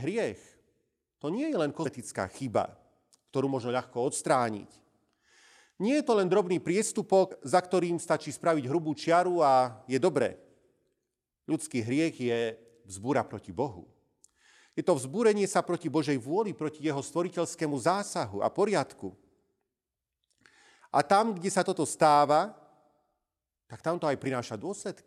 hriech to nie je len kozmetická chyba, ktorú možno ľahko odstrániť. Nie je to len drobný priestupok, za ktorým stačí spraviť hrubú čiaru a je dobré. Ľudský hriech je vzbúra proti Bohu. Je to vzbúrenie sa proti Božej vôli, proti jeho stvoriteľskému zásahu a poriadku. A tam, kde sa toto stáva, tak tam to aj prináša dôsledky.